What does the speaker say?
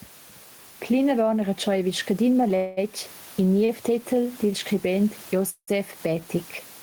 Plinavon retscheivi scadin maletg in niev tetel dil scribent Joseph Bättig.